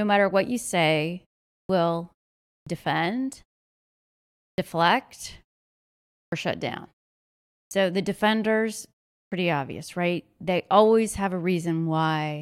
matter what you say, will defend, deflect, or shut down. So the defenders, pretty obvious, right? They always have a reason why